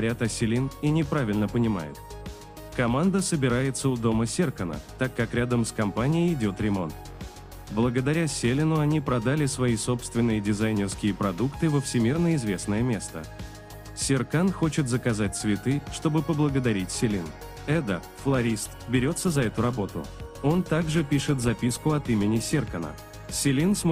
о Селин и неправильно понимает. Команда собирается у дома Серкана, так как рядом с компанией идет ремонт. Благодаря Селину они продали свои собственные дизайнерские продукты во всемирно известное место. Серкан хочет заказать цветы, чтобы поблагодарить Селин. Эда, флорист, берется за эту работу. Он также пишет записку от имени Серкана. Селин